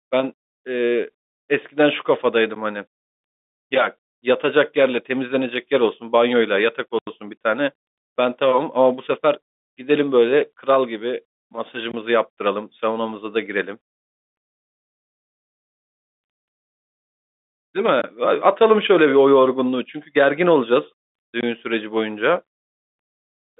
Ben e, eskiden şu kafadaydım hani ya yatacak yerle temizlenecek yer olsun banyoyla yatak olsun bir tane ben tamam ama bu sefer gidelim böyle kral gibi masajımızı yaptıralım saunamıza da girelim değil mi? Atalım şöyle bir o yorgunluğu çünkü gergin olacağız düğün süreci boyunca.